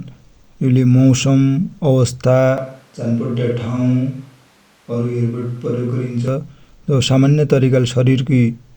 यो ले मौसम, अवस्था, झानु पर्ने ठाउहरु हेरबटी प्रयोग गरिन्छ। जसो सामान्य तरिकाले शरिर को